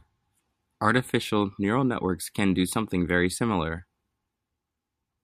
Artificial neural networks can do something very similar.